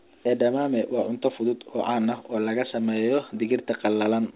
Edamame waa cunto fudud oo caan ah oo laga sameeyo digirta qallalan.